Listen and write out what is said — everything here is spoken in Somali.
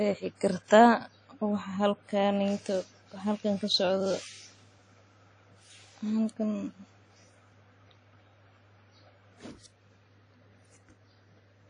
Maqexi kartaa waxa halkan kasocdo halkan waxaa kasocda .